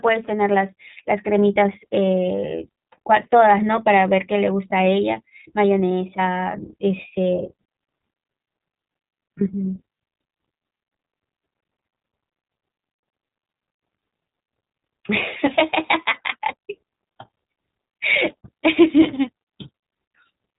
puedes tener las, las cremitas eh, cua- todas, ¿no? Para ver qué le gusta a ella. Mayonesa, este. ujú.